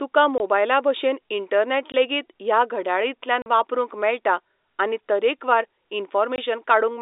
तुका मोबायला भाशेन इंटर्नेट लेगीत ह्या घड्याळींतल्यान वापरूंक मेळटा आनी तरेकवार इन्फोर्मेशन काडूंक